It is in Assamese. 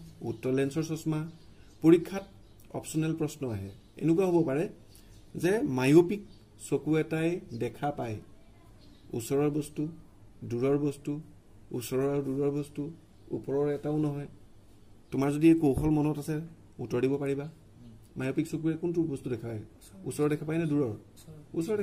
উত্তৰ লেন্সৰ চশমা পৰীক্ষাত অপচনেল প্ৰশ্ন আহে এনেকুৱা হ'ব পাৰে যে মায়'পিক চকু এটাই দেখা পায় ওচৰৰ বস্তু দূৰৰ বস্তু ওচৰৰ আৰু দূৰৰ বস্তু ওপৰৰ এটাও নহয় তোমাৰ যদি এই কৌশল মনত আছে উত্তৰ দিব পাৰিবা মায়পিক চকুৰে কোনটো বস্তু দেখা পায় ওচৰ দেখা পায় নে দূৰৰ ওচৰ